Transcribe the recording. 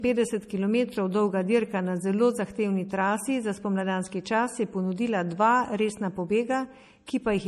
šestinpetdeset kilometrov dolga dirka na zelo zahtevni trasi za spomladanski čas je ponudila dva resna pobega, ki pa jih